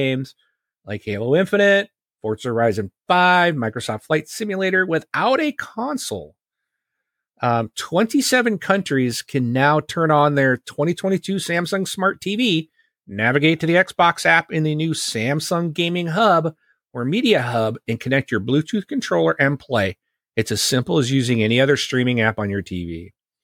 games like Halo Infinite, Forza Horizon 5, Microsoft Flight Simulator without a console. Um, 27 countries can now turn on their 2022 Samsung Smart TV, navigate to the Xbox app in the new Samsung Gaming Hub or Media Hub, and connect your Bluetooth controller and play. It's as simple as using any other streaming app on your TV.